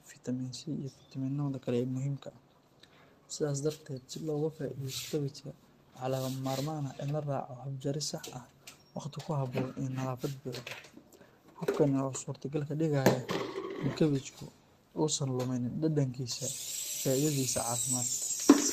fitamiin C iyo fiitamiinada kale ee muhiimka ah. Sidaas darteed, si looga faa’iideysto kabajka, waxaa lagama maarmaan ah in la raaco hab jaris sax ah, waqti ku habboon iyo nadaafad buuxda. Habkani wuxuu suurtogal ka dhigayaa in kabajku uusan luminin dhadhankiisa iyo faa’iidadiisa caafimaad.